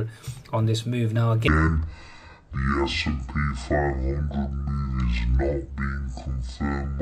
on this move now again the S&P 500 move is not being confirmed